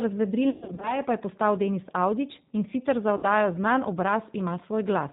razvedrilne oddaje pa je postal Denis Avdić, in sicer za oddajo Znan obraz ima svoj glas.